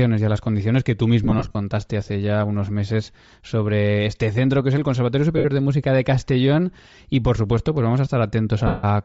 y a las condiciones que tú mismo nos contaste hace ya unos meses sobre este centro que es el Conservatorio Superior de Música de Castellón y por supuesto pues vamos a estar atentos a la